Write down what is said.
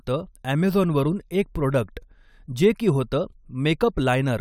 होतं अॅमॅझॉनवरून एक प्रोडक्ट जे की होतं मेकप लायनर